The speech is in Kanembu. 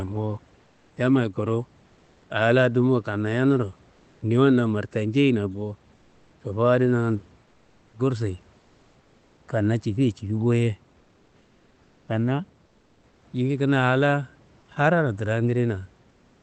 bo. Yamayi kuru alaa dumu kannayenuro niwa na martanjeina bo. Sobowu adi nangando, gursiyi kanna cif- ye cifi bo- ye. Kanna jili kanaa alaa hararo trandirina